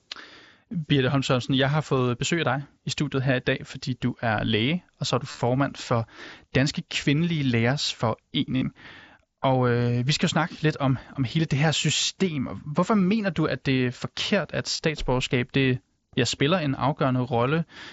Birte Holm Sørensen, jeg har fået besøg af dig i studiet her i dag, fordi du er læge, og så er du formand for Danske Kvindelige Lægers Forening. Og øh, vi skal jo snakke lidt om, om hele det her system. Hvorfor mener du, at det er forkert, at statsborgerskab det, ja, spiller en afgørende rolle